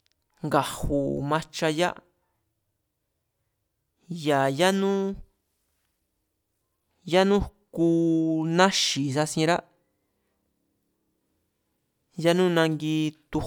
nga̱ju̱ majcha yá ya̱ yánú, yánú jku naxi̱ sasienrá, yanú nangi jtujó,